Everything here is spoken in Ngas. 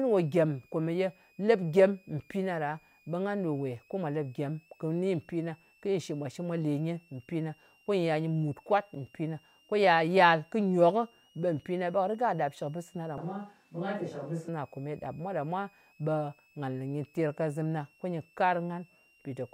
ɓe gyem komeye, lep gyem mpi na ɗa, ɓe ngan ɗo wè, ko mwa lèp gyem kɨni mpi na, kɨy, ko mwa shɨm mwa lè nyɨ mpi na, ko nyɨ yal nyɨ mùt kwat mpi na, ko ya yal kɨ nyok, ɓe mpi na, ɓe kɨ riga kɨ ɗap shɨkbɨs sana ɗa mwa, ɓe nga tè shɨkbɨs sana komeye ɗap mwa ɗa mwa ɓe nga le nyɨ terkazɨmna ko nyɨ kar ngan, mpìteko